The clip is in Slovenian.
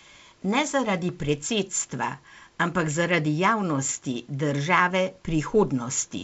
Ne zaradi predsedstva, ampak zaradi javnosti, države, prihodnosti.